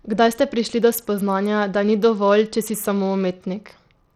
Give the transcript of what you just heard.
Kdaj ste prišli do spoznanja, da ni dovolj, če si samo umetnik?